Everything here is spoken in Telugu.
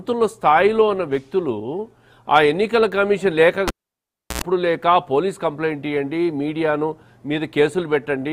మంత్రుల స్థాయిలో ఉన్న వ్యక్తులు ఆ ఎన్నికల కమిషన్ లేఖ తప్పుడు లేఖ పోలీస్ కంప్లైంట్ ఇవ్వండి మీడియాను మీద కేసులు పెట్టండి